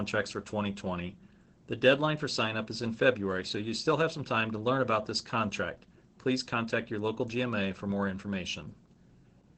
contracts for 2020. The deadline for sign up is in February, so you still have some time to learn about this contract. Please contact your local GMA for more information.